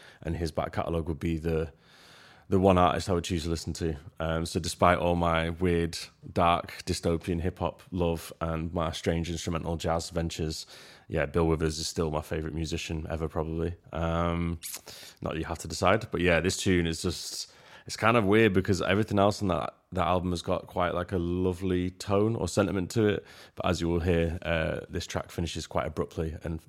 and his back catalogue would be the the one artist I would choose to listen to. Um, so despite all my weird, dark, dystopian hip hop love and my strange instrumental jazz ventures, yeah, Bill Withers is still my favorite musician ever, probably. Um, not that you have to decide, but yeah, this tune is just it's kind of weird because everything else on that that album has got quite like a lovely tone or sentiment to it. But as you will hear, uh, this track finishes quite abruptly and